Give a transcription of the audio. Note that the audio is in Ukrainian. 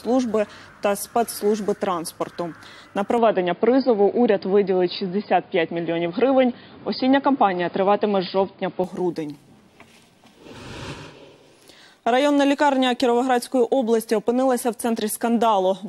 служби та спецслужби транспорту. На проведення призову уряд виділить 65 мільйонів гривень. Осіння кампанія триватиме з жовтня по грудень. Районна лікарня Кіровоградської області опинилася в центрі скандалу.